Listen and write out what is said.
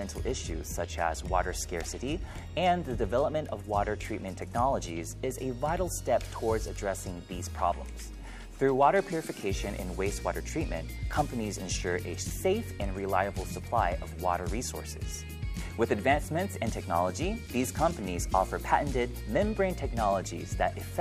issues such as water scarcity, and the development of water treatment technologies is a vital step towards addressing these problems. Through water purification and wastewater treatment, companies ensure a safe and reliable supply of water resources. With advancements in technology, these companies offer patented membrane technologies that